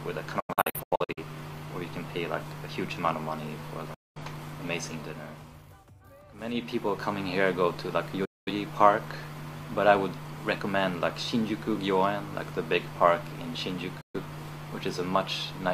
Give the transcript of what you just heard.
with a kind of high quality, or you can pay like a huge amount of money for like amazing dinner. Many people coming here go to like Yoyogi Park, but I would recommend like Shinjuku Gyoen, like the big park in Shinjuku, which is a much